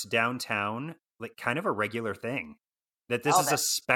downtown like kind of a regular thing. That this oh, is a spectacle